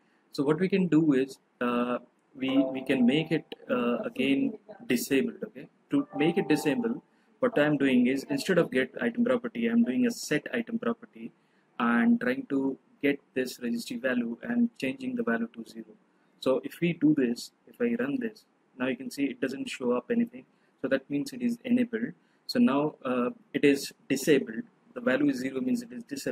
so what we can do is uh, we we can make it uh, again disabled okay to make it disabled what I'm doing is instead of get item property I'm doing a set item property and trying to get this registry value and changing the value to 0. So if we do this, if I run this, now you can see it doesn't show up anything. So that means it is enabled. So now uh, it is disabled. The value is 0 means it is disabled.